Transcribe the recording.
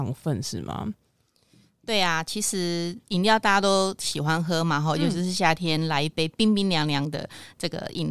糖分，是吗？对啊，其实饮料大家都喜欢喝嘛，吼，尤其是夏天来一杯冰冰凉凉的这个饮